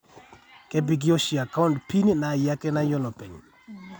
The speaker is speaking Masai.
kepiki oshi account pin na iyie ake nayolo openy